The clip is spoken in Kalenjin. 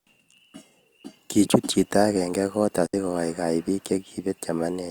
Kichuut chito agenge koot asigosaisai biik chekipeet chamanwengwai